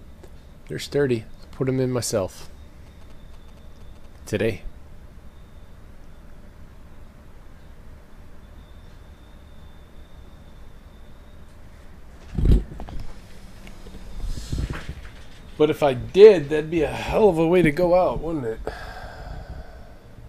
they're sturdy. Put them in myself today. But if I did, that'd be a hell of a way to go out, wouldn't it?